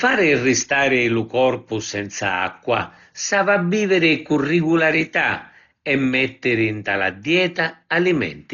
fari ristari lu corpu senza acqua s’avi a biviri acqua cu rigularità e mettiri nta la dieta alimenti